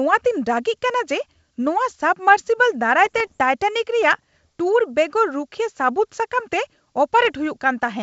ᱱᱚᱣᱟᱛᱮᱧ ᱨᱟᱹᱜᱤᱜ ᱠᱟᱱᱟ ᱡᱮ, ᱱᱚᱶᱟ ᱥᱟᱵᱢᱟᱨᱥᱤᱵᱚᱞ ᱫᱟᱨᱟᱭ ᱛᱮ ᱴᱟᱭᱴᱮᱱᱤᱠ ᱨᱮᱭᱟᱜ ᱴᱩᱨ ᱵᱮᱜᱚᱨ ᱨᱩᱠᱷᱤᱭᱟᱹ ᱥᱟᱹᱵᱩᱫ ᱥᱟᱠᱟᱢᱛᱮ ᱚᱯᱟᱨᱮᱴ ᱦᱩᱭᱩᱜ ᱠᱟᱱ ᱛᱟᱦᱮᱸᱜ ᱾ (ᱦᱚᱲ